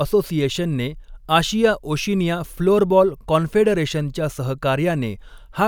असोसिएशनने Asia Oceania floorball कॉन्फेडरेशनच्या सहकार्याने हा